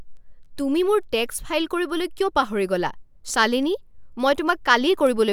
তুমি মোৰ tax file কৰিবলৈ কিয় পাহৰি গ'লা, শ্বালিনী? মই তোমাক কালিয়েই কৰিবলৈ